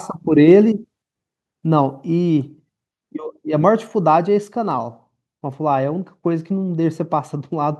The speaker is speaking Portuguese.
por ele, não, e, e o- e a maior dificuldade é esse canal. Vamos falar, é a única coisa que não deixa você passar de um lado